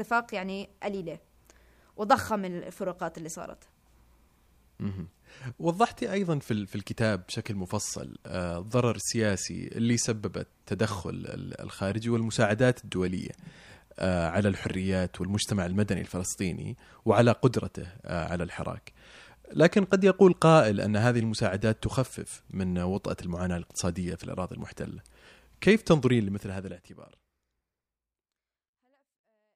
الاتفاق يعني قليله وضخم الفروقات اللي صارت وضحتي ايضا في في الكتاب بشكل مفصل الضرر آه، السياسي اللي سبب التدخل الخارجي والمساعدات الدوليه آه، على الحريات والمجتمع المدني الفلسطيني وعلى قدرته آه، على الحراك. لكن قد يقول قائل ان هذه المساعدات تخفف من وطأة المعاناه الاقتصاديه في الاراضي المحتله. كيف تنظرين لمثل هذا الاعتبار؟ هلا